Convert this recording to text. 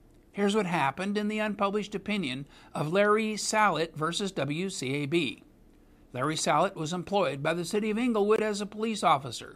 Here's what happened in the unpublished opinion of Larry Sallet versus WCAB. Larry Sallet was employed by the City of Inglewood as a police officer.